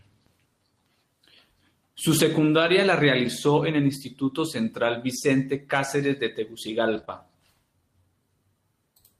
Su secundaria la realizó en el Instituto Central Vicente Cáceres de Tegucigalpa.